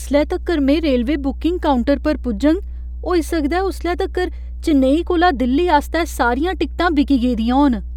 जिसले तक्कर में रेलवे बुकिंग काउंटर पर पुजङ, होई सकदा ऐ उसले तक्कर चेन्नई कोला दिल्ली आस्तै सारियां टिकटां बिकी गेदियां होन।